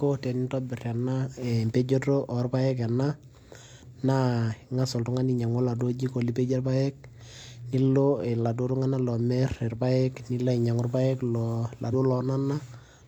tenintobirr ena empejoto orpayek ena naa ing'as oltung'ani oladuo jiko lipejie irpayek nilo iladuo tung'anak lomirr irpayek loo laduo lonana